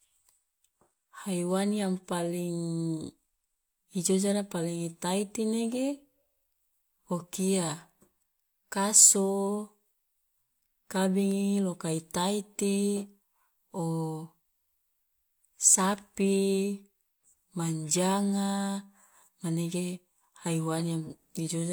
Haiwan yang paling i jojara paling i taiti nege o kia kaso, kabingi loka i taiti, o sapi, manjanga manege haiwan yang i jojara